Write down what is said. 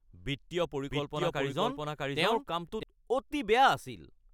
বিত্তীয় পৰিকল্পনাকাৰীজন তেওঁৰ কামটোত অতি বেয়া আছিল